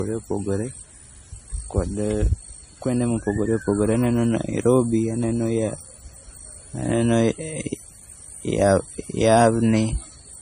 opogore togi kuonde mopogore opogore. Aneno Nairobi, aneno Yyyyawni